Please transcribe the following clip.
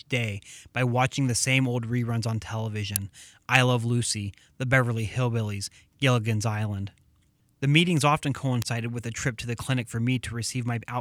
day by watching the same old reruns on television I Love Lucy, The Beverly Hillbillies, Gilligan's Island. The meetings often coincided with a trip to the clinic for me to receive my